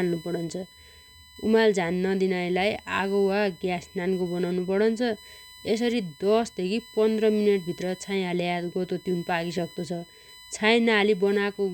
उमाल्नु पणन्छ । उमाल झान नदिनाइ लाइ आगो वा ग्यास नान्गो बनाउनु पणन्छ । यसरी दशधेगी पन्र मिनेटभित्र छाइ हाल्या गतको तिउन पाकी सक्तो छ । छाइ नहाली बनागो